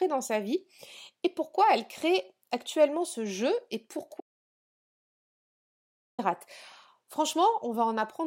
dans sa vie, et pourquoi elle crée actuellement ce jeu, et pourquoi pirates. Franchement, on va en apprendre